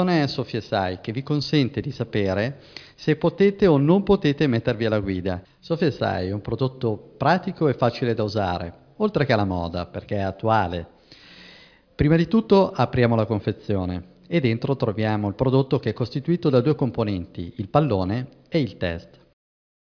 è Sofia Sai, che vi consente di sapere se potete o non potete mettervi alla guida. Sofia Sai è un prodotto pratico e facile da usare, oltre che alla moda, perché è attuale. Prima di tutto apriamo la confezione e dentro troviamo il prodotto che è costituito da due componenti, il pallone e il test.